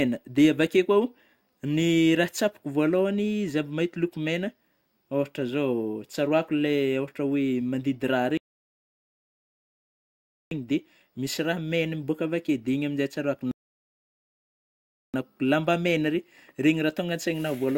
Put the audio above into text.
mena; dia avy ake koa ny raha tsapako voalohany zaho vao mahita loko mena ohatra zao tsaroako ilay ohatra hoe mandidy raha regny de misy rà mena miboaka avy ake, dia igny amin'jay tsaroako na lamba mena regny, regny raha tonga an-tsaigninahy